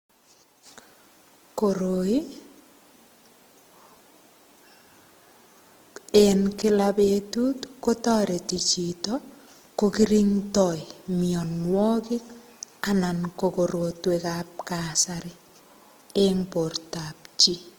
Koroi, en kila betut kotoreti chito kokirindoi mianwogik, anan ko korotwekap kasari en portop chii.